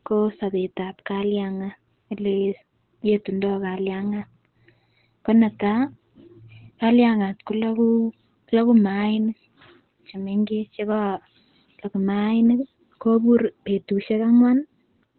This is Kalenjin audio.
ko sobet tab kaliangat ele yetundo kaliangat ko netai kaliangat ko loku mainik chemenkech, yekolok mainik kii kobur betushek angwan nii